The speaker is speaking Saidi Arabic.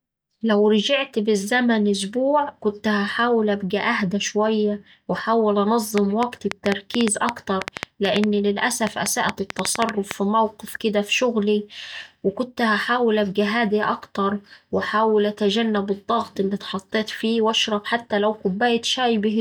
لو رجعت بالزمن أسبوع كت هحاول أبقا أهدا شوية وأحاول أنظم وقتي بتركيز أكتر لأن للأسف أسأت التصرف في موقف كدا في شغلي، وكت هحاول أبقا هادية أكتر وأحاول أتجنب الضغط اللي اتحطيت فيه وأشرب حتى لو كوباية شاي